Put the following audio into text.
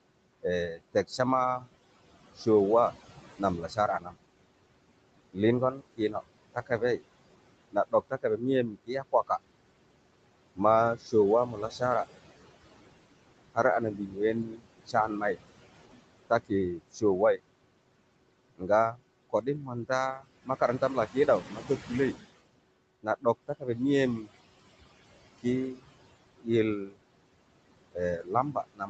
Tẹk sama sọọụ waa nam lasarar anam lịịngọn kịnọ ta tabaị na ɗọk ta kaba mịyẹ kị ya kwaka ma sọọụ waamọ lasara har anambẹẹn wẹẹn saan maị takị sọọụ waị nga kọɗịm mon ta makarantam la kiɗaụ matọptụlẹị na ɗọk ta kaba mịyẹm kị yịl lamba nam